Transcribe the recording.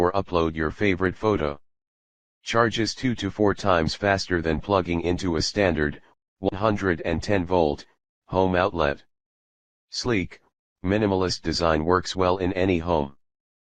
or upload your favorite photo. Charges 2 to 4 times faster than plugging into a standard, 110 volt, home outlet. Sleek, minimalist design works well in any home.